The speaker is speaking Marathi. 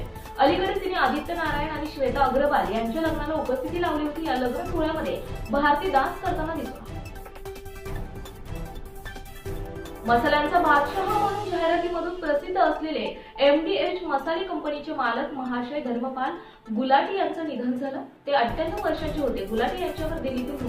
अलीकडे तिने आदित्य नारायण आणि श्वेता अग्रवाल यांच्या लग्नाला उपस्थिती लावली होती या लग्न सोहळ्यामध्ये भारती डान्स करताना दिसतो मसाल्यांचा बादशाह म्हणून जाहिरातीमधून प्रसिद्ध असलेले एमडीएच मसाले कंपनीचे मालक महाशय धर्मपाल गुलाटी यांचं निधन झालं ते अठ्ठ्याण्णव वर्षाचे होते गुलाटी यांच्यावर दिल्लीतील